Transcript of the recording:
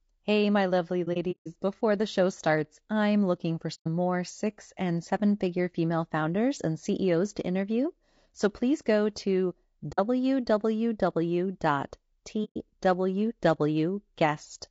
Hey, my lovely ladies. Before the show starts, I'm looking for some more six and seven figure female founders and CEOs to interview. So please go to www.twwguest.com